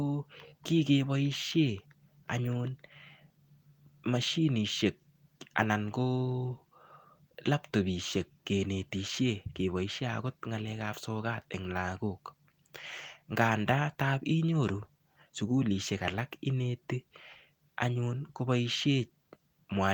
kikeboishe anyun mashinishek anan ko laptopishek kenetishe keboishe akot ngalek ap sokat eng lakok ng'anda tap inyoru sukulishek alak ineti anyun koboisie